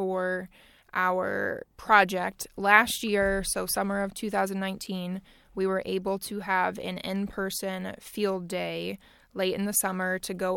for our project last year, so summer of 2019, we were able to have an in person field day late in the summer to go